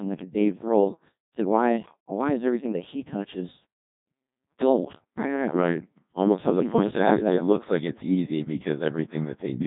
like a Dave Grohl, it's like why why is everything that he touches gold? I don't know. Right. Almost Some to the point that it, that it, looks like it's easy because everything that they